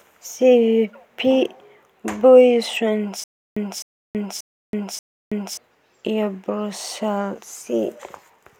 Sve P, Bui Xuan iyo Broussolle C.